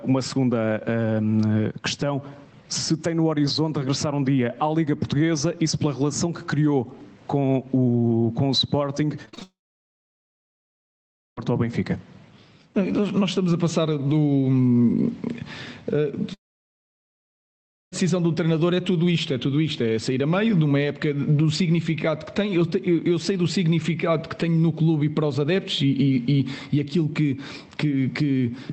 uma segunda um, questão se tem no horizonte regressar um dia à Liga Portuguesa e se pela relação que criou com o com o Sporting, ou Benfica? Nós estamos a passar do. Uh, decisão do treinador é tudo isto: é tudo isto. É sair a meio de uma época do significado que tem. Eu, te, eu sei do significado que tenho no clube e para os adeptos e, e, e aquilo que, que, que,